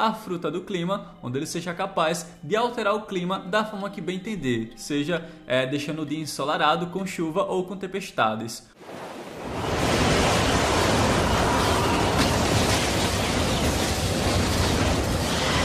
a fruta do clima, onde ele seja capaz de alterar o clima da forma que bem entender, seja é, deixando o dia ensolarado com chuva ou com tempestades.